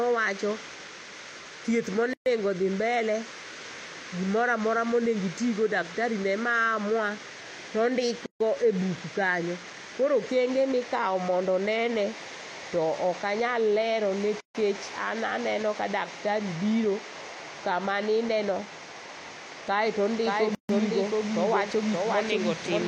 owacho thieth ma onego dhi mbele gik ma onego itigo daktarino ema amua, to ondiko e buk kanyo. Koro okenge mikawo mondo onene to ok anyal lero nikech an aneno ka daktari biro kama anindeno kae to ondiko gigo to owacho gik ma nego otimre